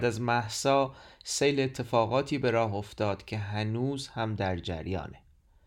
از محسا سیل اتفاقاتی به راه افتاد که هنوز هم در جریانه